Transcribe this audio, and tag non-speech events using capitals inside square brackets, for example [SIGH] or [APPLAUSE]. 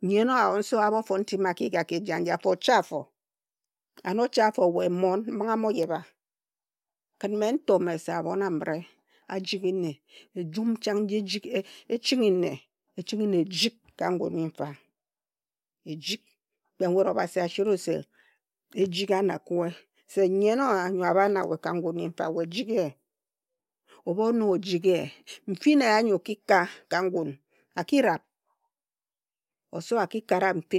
Nnyen owa or [UNINTELLIGIBLE] nse owa a mo fon nti mma a ki yigi wa ka eji aji afo, ocha afo, and [UNINTELLIGIBLE] ocha afo, we mmon, mbinghe a mo yebha. Me nto me se abhon a mire ajighi nne. Ejum chang nji echinghi nne, ejinghi na ejik ka ngun nyi fa. Ejik, kpe nwet Obhasi asi wut se ejighi enakue. Se nyen owa nyo abha na we ka ngun nyifa we jighi ye. Ebhu o nog ojighi ye, mfin eya nyi oki ka ka ngun a ki rab. Osowa a ki kara mfin